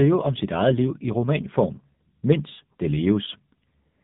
skrive om sit eget liv i romanform, mens det leves.